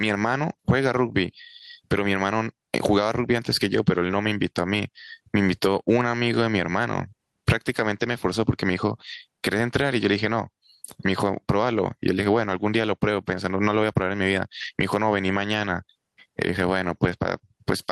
mi hermano juega rugby pero mi hermano eh, jugaba rugby antes que yo, pero él no me invitó a mí. Me invitó un amigo de mi hermano. Prácticamente me forzó porque me dijo, ¿querés entrar? Y yo le dije, no. Me dijo, pruébalo. Y yo le dije, bueno, algún día lo pruebo, pensando, no lo voy a probar en mi vida. Me dijo, no, vení mañana. Y dije, bueno, pues para pues para